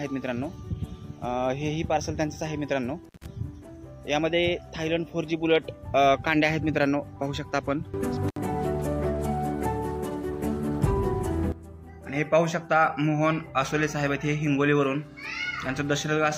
आहेत मित्रांनो हेही पार्सल त्यांचंच आहे मित्रांनो यामध्ये थायलंड फोर जी बुलेट कांड्या आहेत मित्रांनो पाहू शकता आपण आणि हे पाहू शकता मोहन आसोले साहेब येथे हिंगोलीवरून त्यांचं दशरथ घास